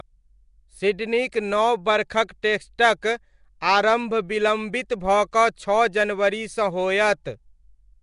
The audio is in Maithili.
सिडनीक नव बरखक टेस्टक आरम्भ विलम्बित भऽ कऽ छओ जनवरीसँ होयत।